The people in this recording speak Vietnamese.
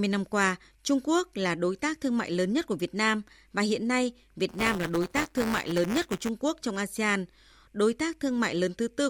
năm qua, Trung Quốc là đối tác thương mại lớn nhất của Việt Nam và hiện nay Việt Nam là đối tác thương mại lớn nhất của Trung Quốc trong ASEAN, đối tác thương mại lớn thứ tư